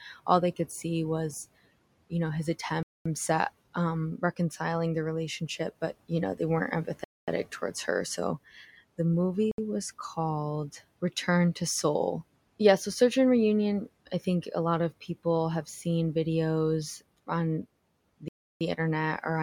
all they could see was, you know, his attempts at um, reconciling the relationship, but you know, they weren't empathetic towards her. So the movie was called Return to Seoul. Yeah, so Search and Reunion, I think a lot of people have seen videos on the internet or